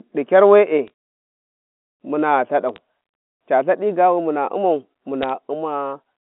caitthadi 99 wr Inun iniqu Mun Uima